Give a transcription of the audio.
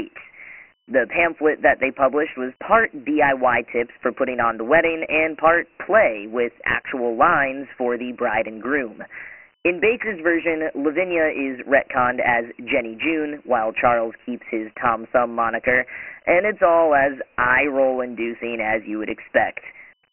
The pamphlet that they published was part DIY tips for putting on the wedding and part play with actual lines for the bride and groom. In Baker's version, Lavinia is retconned as Jenny June, while Charles keeps his Tom Thumb moniker, and it's all as eye roll inducing as you would expect.